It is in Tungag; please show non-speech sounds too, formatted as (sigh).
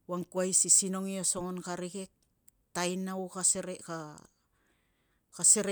ku angkuai si sinong i osongon ka rikek, tainau ka (hesitation) serei,